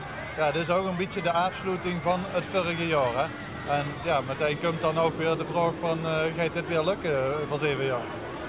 ja, dit is ook een beetje de afsluiting van het vorige jaar. Hè? En ja, meteen komt dan ook weer de vraag van, eh, gaat dit weer lukken van zeven jaar?